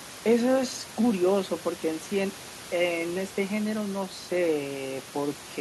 Eso es curioso porque en sí, en, en este género no sé,